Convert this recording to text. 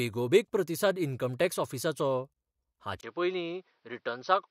बेगोबेग प्रतिसाद income tax ऑफिसाचो? हाचे पयलीं रिटर्न्सांक